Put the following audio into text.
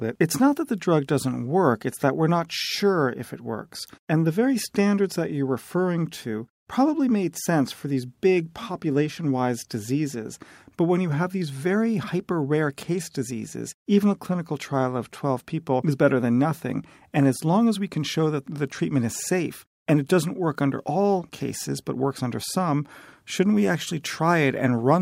bit. It's not that the drug doesn't work, it's that we're not sure if it works. And the very standards that you're referring to probably made sense for these big population wise diseases. But when you have these very hyper rare case diseases, even a clinical trial of 12 people is better than nothing. And as long as we can show that the treatment is safe, and it doesn't work under all cases, but works under some, shouldn't we actually try it and run